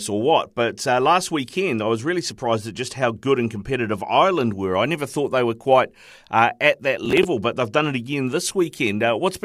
or what, but uh, last weekend I was really surprised at just how good and competitive Ireland were. I never thought they were quite uh, at that level, but they've done it again this weekend. Uh, what's